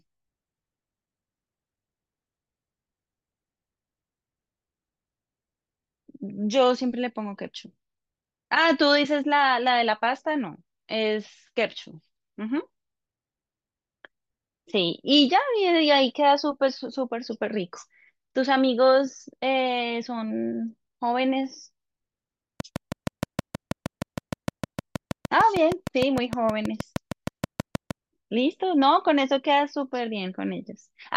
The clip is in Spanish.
Yo siempre le pongo ketchup. Ah, tú dices la, la de la pasta, no, es ketchup. Ujú. Sí, y ya, y, y ahí queda súper, su- súper, súper rico. ¿Tus amigos eh, son jóvenes? Ah, bien, sí, muy jóvenes. Listo, no, con eso queda súper bien con ellos.